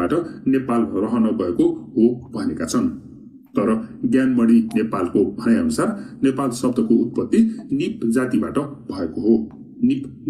नेपाल रहन गएको हो भनेका छन् तर ज्ञानमणि नेपालको भनाइअनुसार नेपाल शब्दको उत्पत्ति निप जातिबाट भएको हो निप